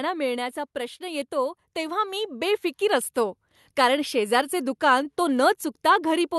मिळण्याचा प्रश्न येतो तेव्हा मी बेफिकीर असतो, कारण शेजारचे दुकान तो न चुकता घरी